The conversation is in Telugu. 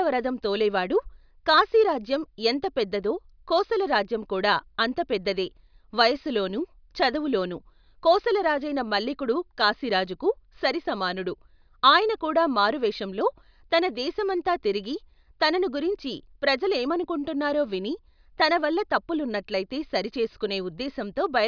రధం తోలేవాడు కాశీరాజ్యం ఎంత పెద్దదో కోసలరాజ్యం కూడా అంత పెద్దదే వయసులోనూ, చదువులోనూ కోసలరాజైన మల్లికుడు కాశీ రాజుకు, సరిసమానుడు, ఆయనకూడా మారువేషంలో తన దేశమంతా తిరిగి తనను గురించి ప్రజలేమను కుంటున్నారో విని తన వల్ల తప్పులున్నట్లయితే సరిచేసుకునే ఉద్దేశంతో